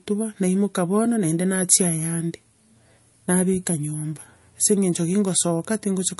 obotuba, naimoka bono naende nachia ayande. Nabeka nyomba ase eng'encho kingosoka, tingochia